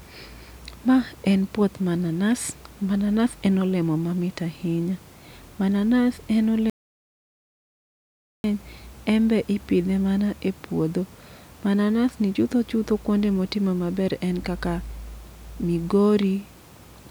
Ma en puoth mananas, mananas en olemo ma mit ahinya. Mananas en olemo mang'eny, embe ipidhe mana e puodho. Mananas ni chutho chutho kuonde motime maber en kaka Migori,